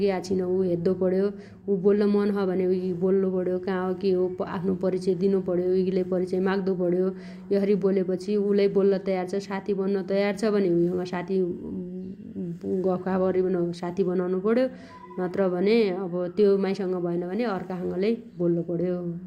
गि आछिन उ हेद्दोपण्यो । उ बोल्ल मन छ भने उइगी बोल्लोपण्यो काहो के हो आफ्नो परिचय दिनुपण्यो । उइगीलै परिचय माग्दो पण्यो । यसरी बोलेपछि उलै बोल्ल तयार छ साती बन्न तयार छ भने उइसँग साती गफगाफ अरिबन साती बनाउनुपण्यो । नत्रभने अब त्यो माइससँग भएइन भने अर्खासित लै बोल्लो पण्यो ।